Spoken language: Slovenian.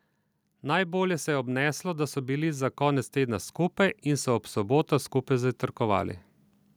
Najbolje se je obneslo, da so bili za konec tedna skupaj in so ob sobotah skupaj zajtrkovali.